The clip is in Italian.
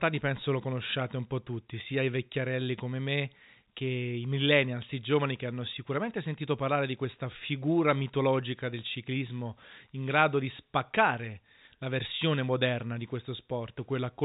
penso lo conosciate un po' tutti, sia i vecchiarelli come me che i millennials, i giovani che hanno sicuramente sentito parlare di questa figura mitologica del ciclismo in grado di spaccare la versione moderna di questo sport, quella a